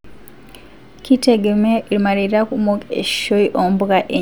Kietegemea ilmareta kumok eishoi oo ntapuka